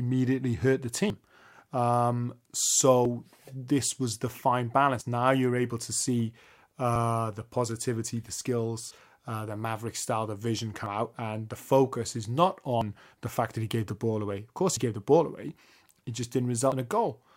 immediately hurt the team. Um, so this was the fine balance. Now you're able to see uh, the positivity, the skills, uh, the Maverick style, the vision come out, and the focus is not on the fact that he gave the ball away. Of course, gave the ball away, it just didn't result in a goal.